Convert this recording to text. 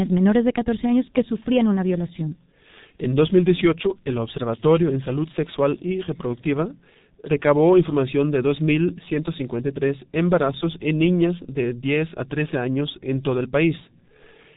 menores de 14 años que sufrían una violación. En 2018, el Observatorio en Salud Sexual y Reproductiva recabó información de 2.153 embarazos en niñas de 10 a 13 años en todo el país.